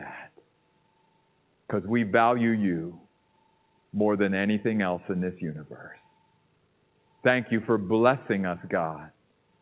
that because we value you more than anything else in this universe. Thank you for blessing us, God,